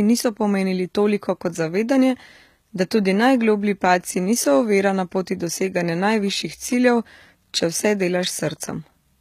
niso pomenili toliko kot zavedanje, da tudi najgloblji padci niso ovira na poti doseganja najvišjih ciljev, če vse delaš s srcem.